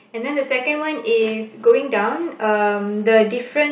and then the second one is going down um the different